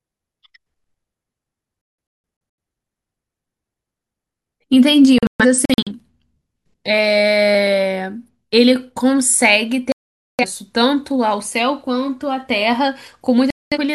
Entendi, mas assim... é, ele consegue ter acesso tanto ao céu quanto à terra com muita tranquilidade,